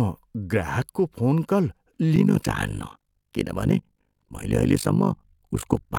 ग्राहकको phone call लिन चाहन्नँ किनभने मैले अहिलेसम्म उसको